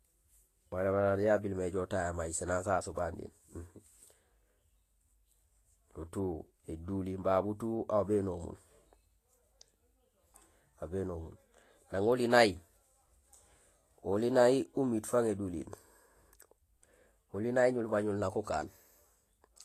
malémalét ya bil éjoow tahé sinaaŋ sasu bandiin, do tout éduliin babu tout aw bénomul, aw bénomul. Nang oli nay, oli nay umiit fang éduliin, oli nay éñulbañul nak ukaan,